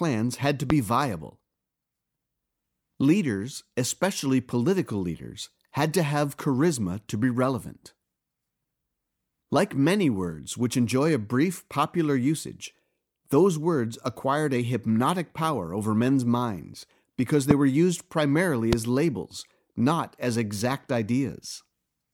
plans had to be viable. Leaders, especially political leaders, had to have charisma to be relevant. Like many words which enjoy a brief popular usage, those words acquired a hypnotic power over men's minds because they were used primarily as labels, not as exact ideas.